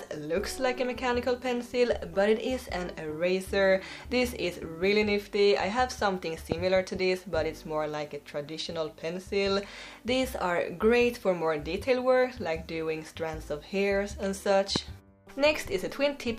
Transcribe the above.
looks like a mechanical pencil, but it is an eraser. This is really nifty. I have something similar to this, but it's more like a traditional pencil. These are great for more detail work, like doing strands of hairs and such. Next is a twin tip